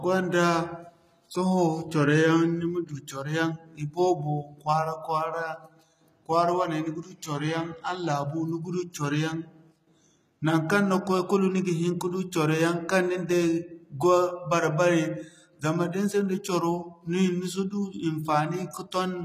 gonda sohõ coro yaŋ ni ma du coro yaŋ, i boobo, kwaara-kwaara, kwaara wane ni ga du coro yaŋ, aran laabu ni ga du coro yaŋ nankan ni kway kulu ni ga hin ka du coro yaŋ kaŋ nin day ga bar-bare. Zama din sinda coro ni si du hinfaani ka